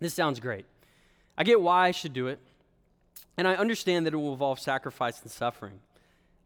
this sounds great. I get why I should do it. And I understand that it will involve sacrifice and suffering,